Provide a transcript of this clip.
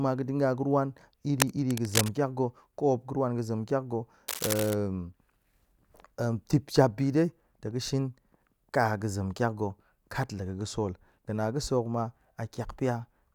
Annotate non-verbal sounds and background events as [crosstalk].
ma ga̱ dinga ga̱ rwan iri iri ga̱ zem tyak ga̱, koop ga̱ rwan ga̱ zem tyak ga̱ [hesitation] dip jap bi dai tong ga̱ shin ka ga̱ zem tyak ga̱ kat la ga̱ ga̱ sol, ga̱ na ga̱sek hok ma a tyak pya,